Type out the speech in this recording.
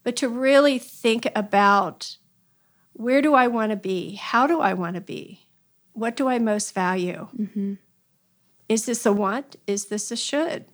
But to really think about where do I want to be? How do I want to be? what do I most value? Mm-hmm. Is this a want? Is this a should?